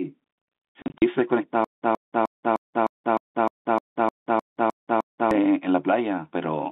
Sentirse desconectado en, en la playa, pero